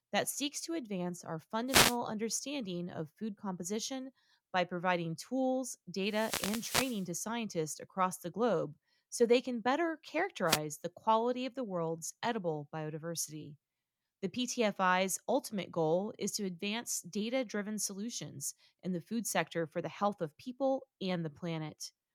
that seeks to advance our fundamental understanding of food composition by providing tools, data, and training to scientists across the globe so they can better characterize the quality of the world's edible biodiversity. The PTFI's ultimate goal is to advance data driven solutions in the food sector for the health of people and the planet.